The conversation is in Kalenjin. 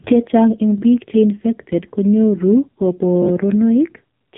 chechang en biik cheinfected konyoru kaborunoik,